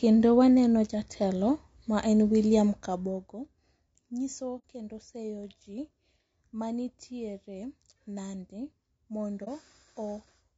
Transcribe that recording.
kendo waneno jatelo ma en William Kabogo nyiso kendo seyo ji manitiere Nandi mondo opidh